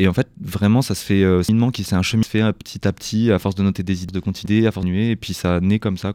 en fait, vraiment, ça se fait, euh, c'est un cheminement qui se fait euh, petit à petit, à force de noter des idées, à force de continuer, et puis ça naît comme ça,